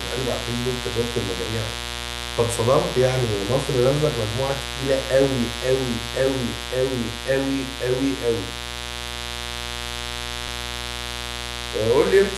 بقلب على الفيسبوك فشفت المجاميع قد صدمت يعني ان مصر نازلة في مجموعة تقيلة قوي قوي قوي قوي قوي قوي قوي آه قول لي انت